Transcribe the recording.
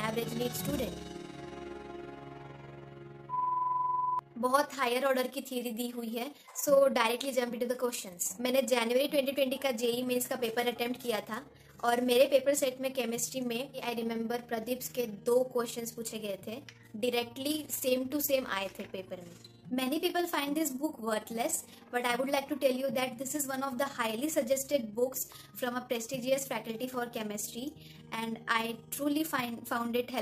average lead student बहुत higher order की theory दी हुई है so directly jump into the question मैंने जनवरी 2020 का जेई मेन्स e का पेपर अटेम्प्ट किया था और मेरे पेपर सेट में केमिस्ट्री में आई रिमेम्बर प्रदीप्स के दो क्वेश्चंस पूछे गए थे डायरेक्टली सेम टू सेम आए थे पेपर में Many people find this book worthless, but I would like to tell you that this is one of the highly suggested books from a prestigious faculty for chemistry, and I truly find found it